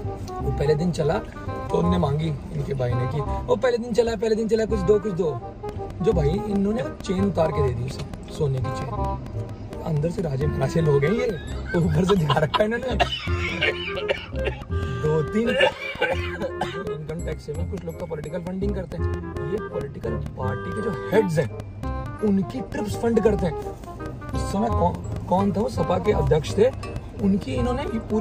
वो पहले दिन चला तो उनने मांगी इनके भाई ने कि वो पहले दिन चला पहले दिन चला कुछ दो कुछ दो जो भाई इन्होंने चेन उतार के दे दी उसे सोने की चेन अंदर से राजे मराशे लोग हैं ये ऊपर से दिखा रखा इन्होंने दो तीन इनकम टैक्स में कुछ लोग तो पॉलिटिकल फंडिंग करते हैं ये पॉलिटिकल पार्टी के जो हेड्स हैं उनकी ट्रिप्स फंड करते हैं उस समय कौन कौन था वो सपा के अध्यक्ष थे उनकी इन्होंने ये पूरी